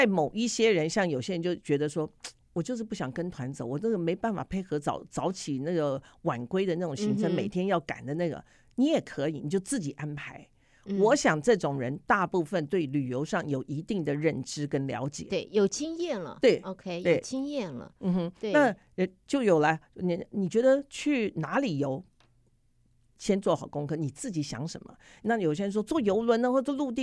某一些人，像有些人就觉得说。我就是不想跟团走，我这个没办法配合早早起那个晚归的那种行程，每天要赶的那个。你也可以，你就自己安排。我想这种人大部分对旅游上有一定的认知跟了解，对，有经验了。对，OK，有经验了。嗯哼，那呃，就有了。你你觉得去哪里游？先做好功课，你自己想什么？那有些人说坐游轮呢，或者陆地